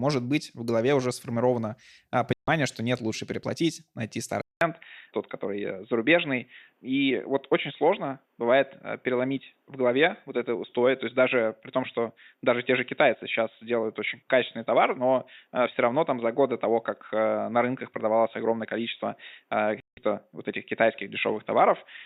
может быть в голове уже сформировано а, понимание, что нет, лучше переплатить, найти старый бренд, тот, который э, зарубежный. И вот очень сложно бывает э, переломить в голове вот это устои, то есть даже при том, что даже те же китайцы сейчас делают очень качественный товар, но все равно там за годы того, как на рынках продавалось огромное количество каких-то вот этих китайских дешевых товаров,